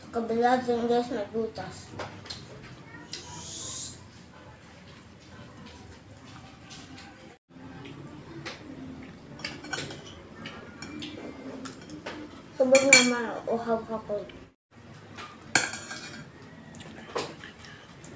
Kabila din guys, may 僕ママのおはこ。